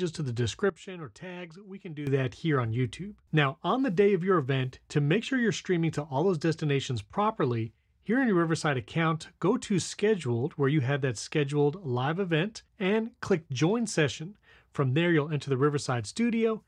to the description or tags, we can do that here on YouTube. Now, on the day of your event, to make sure you're streaming to all those destinations properly, here in your Riverside account, go to Scheduled, where you have that scheduled live event, and click Join Session. From there, you'll enter the Riverside Studio